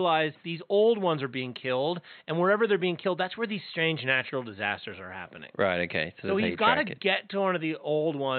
realize these old ones are being killed, and wherever they're being killed, that's where these strange natural disasters are happening. Right. Okay. So, so he's got to get to one of the old ones